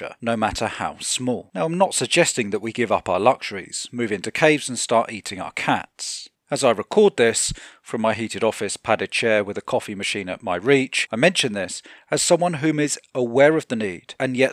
no matter how small. Now, I'm not suggesting that we give up our luxuries, move into caves and start eating our cats. As I record this from my heated office padded chair with a coffee machine at my reach, I mention this as someone whom is aware of the need and yet